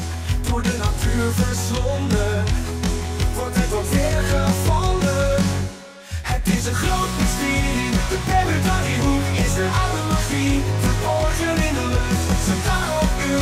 Door de natuur verslonden Wordt het ook weer gevonden Het is een groot